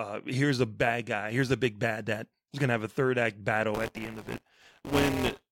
a here's a bad guy here's a big bad that is going to have a third act battle at the end of it when